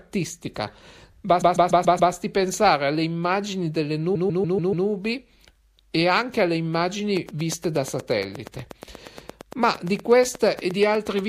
artistica. Basti pensare alle immagini delle nubi e anche alle immagini viste da satellite. Ma di queste e di altre